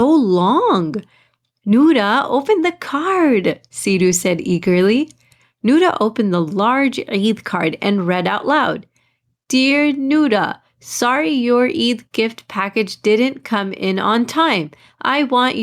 long. Nura, open the card, Siru said eagerly. Nura opened the large Eid card and read out loud Dear Nura." Sorry your Eid gift package didn't come in on time. I want